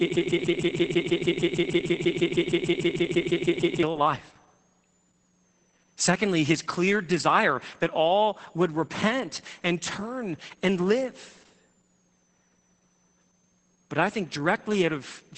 still alive. Secondly, his clear desire that all would repent and turn and live. But I think directly out of